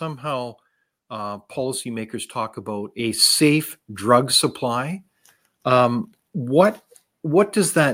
somehow uh, policymakers talk about a safe drug supply. Um, what what does that